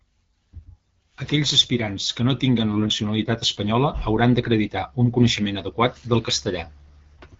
Aquells aspirants que no tinguen la nacionalitat espanyola hauran d'acreditar un coneixement adequat del castellà.